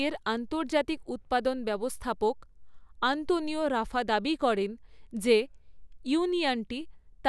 আন্তর্জাতিক উৎপাদন ব্যবস্থাপক আন্তোনিও রাফা দাবি করেন যে ইউনিয়নটি